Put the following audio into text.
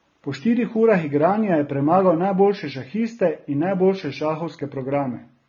Po štirih urah igranja je premagal najboljše šahiste in najboljše šahovske programe.